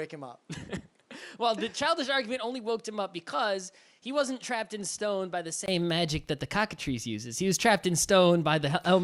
wake him up? well, the childish argument only woke him up because he wasn't trapped in stone by the same magic that the cockatrice uses. He was trapped in stone by the elements.